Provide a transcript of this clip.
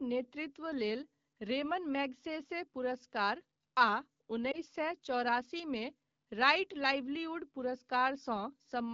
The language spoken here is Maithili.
नेतृत्व लेल रेमन मैगसेसे पुरस्कार आ उन्नैस सए चौरासी मे राइट लाइवलीहुड पुरस्कार सँ